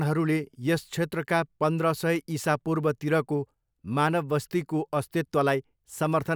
प्रमाणहरूले यस क्षेत्रका पन्द्र सय इसापूर्वतिरको मानव बस्तीको अस्तित्वलाई समर्थन